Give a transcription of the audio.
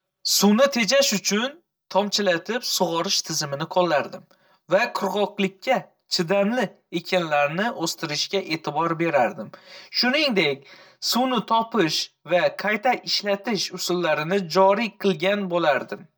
Suvni tejash uchun tomchilatib sug'orish tizimini qo‘llardim va qurg‘oqchilikka chidamli ekinlarni o‘stirishga e'tibor berardim. Shuningdek, suvni to‘plash va qayta ishlatish usullarini joriy qilgan bo‘lardim.